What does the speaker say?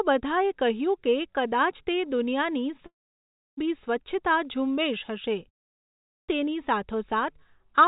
બધાએ કહ્યું કે કદાચ તે દુનિયાની લાંબી સ્વચ્છતા ઝુંબેશ હશે તેની સાથોસાથ